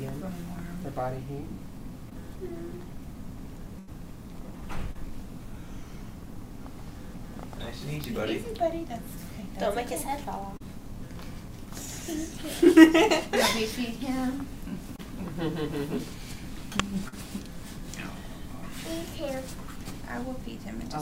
in, their body heat. Nice and easy, buddy. Easy, buddy. That's okay. That's Don't make his head fall off. Let me feed him.